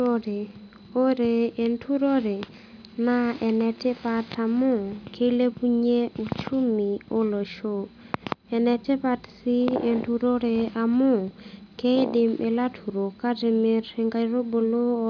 ore enturore naa enetipat amu keilepunyie uchumi olosho enetipat sii enturore amu keidim ilaturok atimirr inkaitubulu